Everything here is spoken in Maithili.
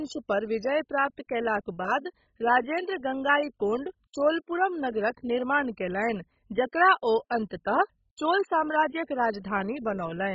वंश पर विजय प्राप्त कयलाक बाद राजेन्द्र गङ्गाइकोण्ड चोलपुरम नगरक निर्माण कयलनि जकरा ओ अन्ततः चोल साम्राज्यक राजधानी बनौलनि।